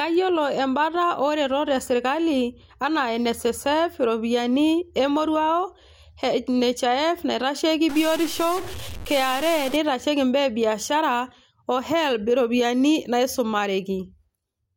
Kayiolo embata ooretot e sirkali anaa :NSSF (iropiyiani emoruaoo),NHIF naitasheiki biotisho, KRA neitasheiki imbaa e biashara O HELB iropiyiani naisumareki.